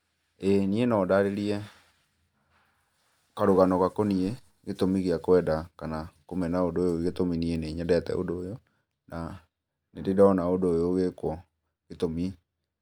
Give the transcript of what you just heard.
Ĩĩ niĩ no ndarĩrĩe karũgano gakonĩe gĩtũmi gĩa kwenda kana kũmena ũndũ ũyũ gĩtũmi nĩe nĩ nĩnyendete ũndũ ũyũ na dĩ dona ũndũ ũyũ ũgĩkwo, gĩtũmĩ